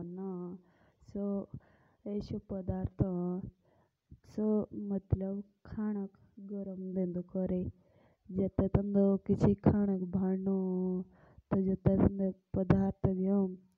होन सो एसो पदारथ होन जो खानोक गरम डेंडो कोरी जे टेंडो किचे खानो भानो होन तो जो ओवंडे पदारथ बी